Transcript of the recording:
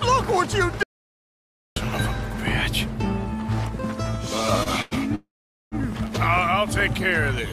Look what you have Son of a bitch. Uh, I'll, I'll take care of